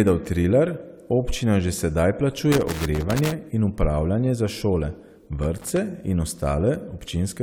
Trilar, občina že sedaj plačuje ogrevanje in upravljanje za šole, vrtce in ostale občinske